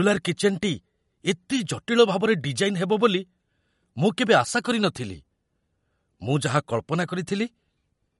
କିଚେନ୍‌ଟି ଏତେ ଜଟିଳ ଭାବରେ ଡିଜାଇନ୍‌ ହେବ ବୋଲି ମୁଁ କେବେ ଆଶା କରି ନ ଥିଲି! ମୁଁ ଯାହା କଳ୍ପନା କରିଥିଲି,